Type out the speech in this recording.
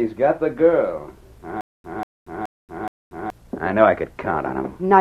he's got the girl. Ah, I know I could count on him. Now,